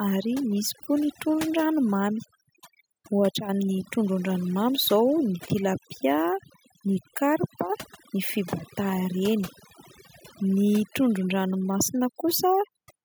ary misy koa ny trondron-dranomamy, ohatra amin'ny trondron-dranomamy zao ny tilapia, ny karpa, ny fibata ireny; ny trondron-dranomasina kosa